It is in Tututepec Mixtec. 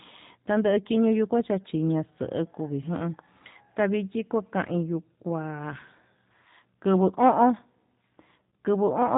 tañeño xhikuatan xhiñia tankeko ñuuko, ujun taviki kuu kain kua kuvuu o'on kuvuu o'on